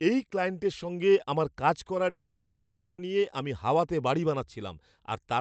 এই ক্লায়েন্টের সঙ্গে আমার কাজ করা নিয়ে আমি হাওয়াতে বাড়ি বানাচ্ছিলাম আর